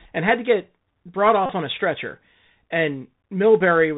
and had to get brought off on a stretcher, and Milbury